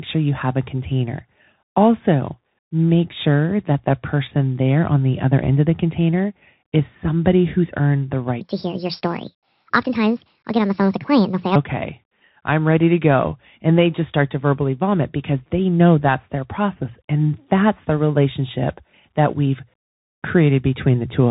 sure you have a container. Also, make sure that the person there on the other end of the container is somebody who's earned the right to hear your story. Oftentimes, I'll get on the phone with a client and they'll say, okay, I'm ready to go. And they just start to verbally vomit because they know that's their process. And that's the relationship that we've created between the two